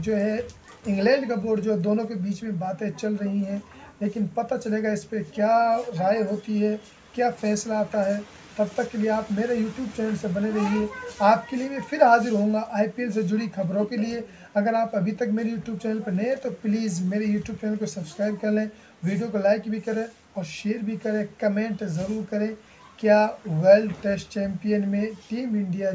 जो है इंग्लैंड का बोर्ड जो है दोनों के बीच में बातें चल रही हैं लेकिन पता चलेगा इस पर क्या राय होती है क्या फैसला आता है तब तक के लिए आप मेरे यूट्यूब चैनल से बने रहिए आपके लिए मैं फिर हाजिर होऊंगा आई से जुड़ी खबरों के लिए अगर आप अभी तक मेरे यूट्यूब चैनल पर नए हैं तो प्लीज़ मेरे यूट्यूब चैनल को सब्सक्राइब कर लें वीडियो को लाइक भी करें और शेयर भी करें कमेंट ज़रूर करें क्या वर्ल्ड टेस्ट चैम्पियन में टीम इंडिया